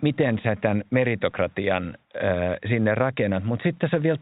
miten sä tämän meritokratian ö, sinne rakennat. Mutta sitten tässä on vielä